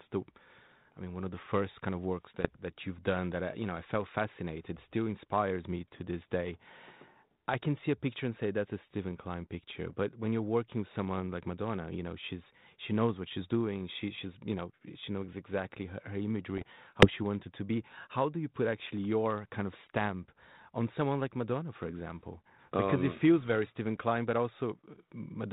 the I mean, one of the first kind of works that that you've done that I, you know I felt fascinated, still inspires me to this day. I can see a picture and say that's a Steven Klein picture, but when you're working with someone like Madonna, you know she's she knows what she's doing. She she's you know she knows exactly her, her imagery, how she wanted to be. How do you put actually your kind of stamp on someone like Madonna, for example? because um, it feels very Steven Klein, but also uh, Madonna,